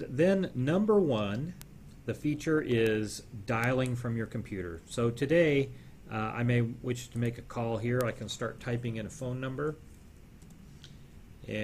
then number one, the feature is dialing from your computer. So today, uh, I may wish to make a call here. I can start typing in a phone number.